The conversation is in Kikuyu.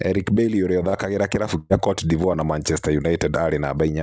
Eric Bailly ũria ũthakagira kĩravũkĩa Cote d'Ivoire na Manchester United arĩ namba